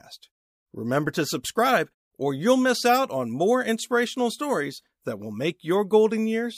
Remember to subscribe, or you'll miss out on more inspirational stories that will make your golden years